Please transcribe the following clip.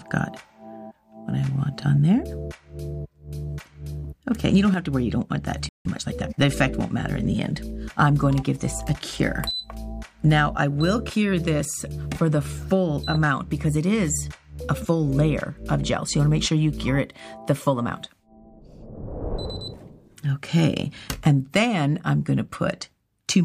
got what I want on there. Okay, you don't have to worry, you don't want that too much like that. The effect won't matter in the end. I'm going to give this a cure. Now, I will cure this for the full amount because it is a full layer of gel. So you want to make sure you cure it the full amount. Okay, and then I'm going to put two